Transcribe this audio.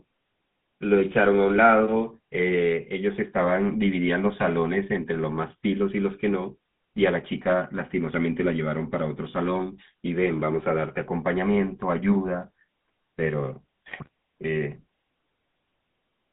Lo echaron a un lado, eh, ellos estaban, dividían los salones entre los más pilos y los que no, y a la chica lastimosamente la llevaron para otro salón y ven, vamos a darte acompañamiento, ayuda, pero eh,